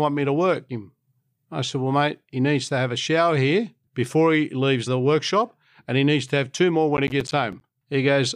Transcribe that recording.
want me to work him? I said, Well, mate, he needs to have a shower here before he leaves the workshop and he needs to have two more when he gets home. He goes,